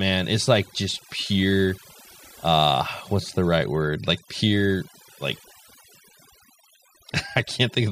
man, it's like just pure uh what's the right word? Like pure like I can't think of